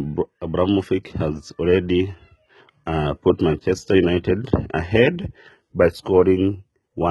Ibrahimovic neidipa atipika Manchester United dukuya to bao